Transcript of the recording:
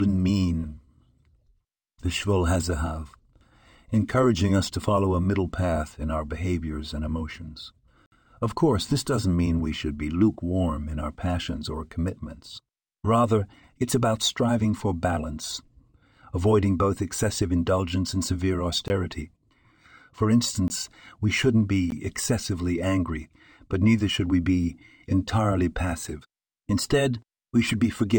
mean, the Shvil Hazahav, encouraging us to follow a middle path in our behaviors and emotions. Of course, this doesn't mean we should be lukewarm in our passions or commitments. Rather, it's about striving for balance, avoiding both excessive indulgence and severe austerity. For instance, we shouldn't be excessively angry, but neither should we be entirely passive. Instead, we should be